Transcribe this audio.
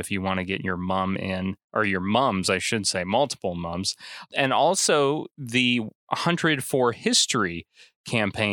if you want to get your mum in, or your mums, I should say, multiple mums. And also the 100 for History campaign